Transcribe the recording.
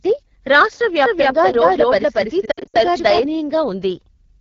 రాష్ట్రవ్యాప్తంగా రోడ్ల పరిస్థితి తరచుగా దయనీయంగా ఉంది.